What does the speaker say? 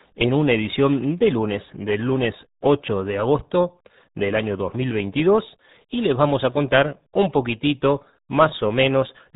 en una edición de lunes, del lunes 8 de agosto del año 2022 y les vamos a contar un poquitito más o menos